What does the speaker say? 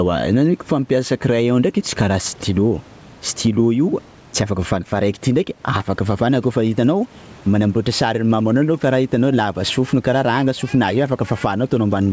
Ewa anao n- fampiasa crayon ndreky, tsy kara stylo! _x000D_ Stylo io tsy afaka fafana; fa raiky ty ndreky: afaka fafana; kôfa itanao manamboatra sarin'i mamanao anao; kara itanao lava sofina kara ranga sofinazy io afaka fafanao ataonao